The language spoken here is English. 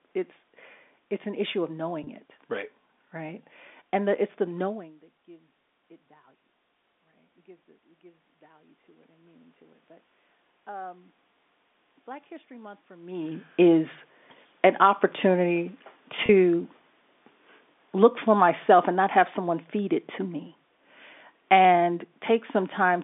it's it's an issue of knowing it. Right. Right. And the, it's the knowing that gives it value, right? It gives the it gives value to it and meaning to it. But um, Black History Month for me is an opportunity to look for myself and not have someone feed it to me, and take some time